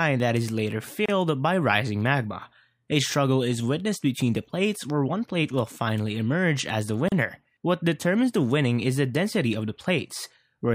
that is later filled by rising magma. A struggle is witnessed between the plates where one plate will finally emerge as the winner. What determines the winning is the density of the plates, where